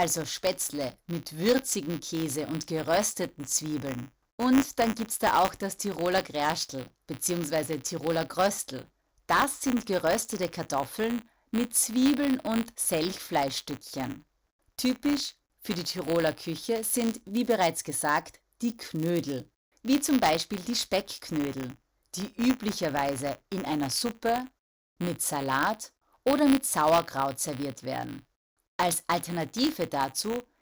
also Spätzle mit würzigem Käse und gerösteten Zwiebeln. Und dann gibt's da auch das Tiroler Grästl bzw. Tiroler Gröstl. Das sind geröstete Kartoffeln mit Zwiebeln und Selchfleischstückchen. Typisch für die Tiroler Küche sind, wie bereits gesagt, die Knödel, wie zum Beispiel die Speckknödel, die üblicherweise in einer Suppe, mit Salat oder mit Sauerkraut serviert werden. Als Alternative dazu